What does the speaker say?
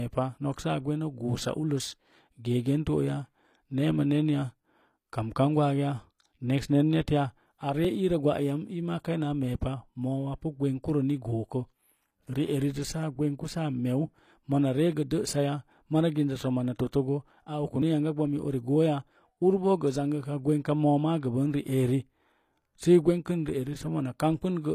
me̱e̱pa no̱k sə a gwene go̱o̱sa ullos geegən to'ya? Neemə nen ya? Kamkan gwaag ya? Neks nen net ya? A ree irə gwa yam i kaina meepa. mo̱o̱ apu gwenku ro ni gookko ri'erizi sə a gwenku sə a meeu. mona rəə gə desaya? Mara ginza sommaz na totto gə a okunu yanga gbami uri gooya? Urbo gə zangəka gwan rieri sə i gwenkən nieri sommo na kamkpin gə